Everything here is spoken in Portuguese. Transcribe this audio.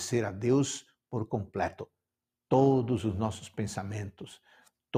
a Deus por completo todos os nossos pensamentos,